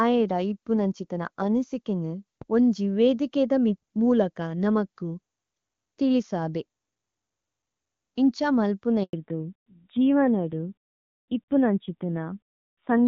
ഐദ ഇപുനന്ഛിതന അനിസികേനു, ഓന്ജി വേദികേദ മിത് മുലക നമകു തിലിസാബേ। ഇന്ഛ മല്പുനൈര്ദു, ജിവനദു ഇപുനന്ഛിതന